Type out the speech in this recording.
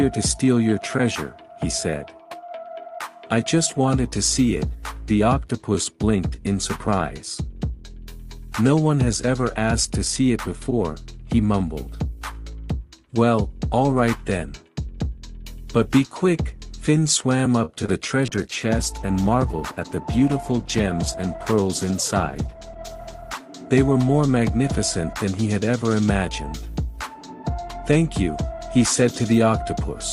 to steal your treasure, he said. I just wanted to see it, the octopus blinked in surprise. No one has ever asked to see it before, he mumbled. Well, alright then. But be quick, Finn swam up to the treasure chest and marveled at the beautiful gems and pearls inside. They were more magnificent than he had ever imagined. Thank you, he said to the octopus.